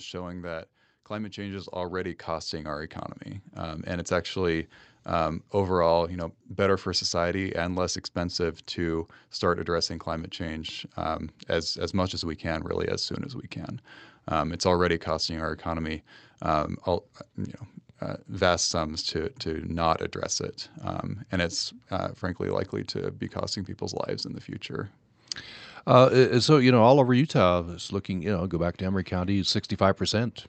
showing that climate change is already costing our economy, um, and it's actually um, overall, you know, better for society and less expensive to start addressing climate change um, as as much as we can, really, as soon as we can. Um, it's already costing our economy um, all, you know, uh, vast sums to to not address it, um, and it's uh, frankly likely to be costing people's lives in the future. Uh, so you know, all over Utah is looking. You know, go back to Emery County, sixty-five percent.